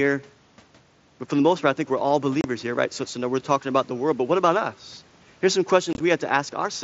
here, but for the most part, I think we're all believers here, right? So, so now we're talking about the world, but what about us? Here's some questions we have to ask